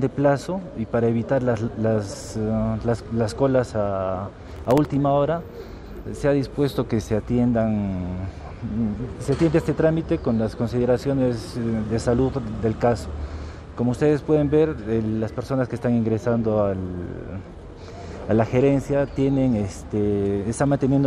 de plazo y para evitar las, eh, colas a, última hora, se ha dispuesto que se atiendan, se este trámite con las consideraciones eh, de salud del caso. Como ustedes pueden ver, las personas que están ingresando a la gerencia tienen, este, están manteniendo